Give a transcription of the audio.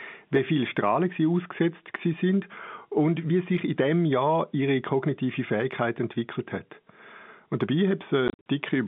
wie viele Strahlen sie ausgesetzt sind und wie sich in dem Jahr ihre kognitive Fähigkeit entwickelt hat. Und dabei hat es eine dicke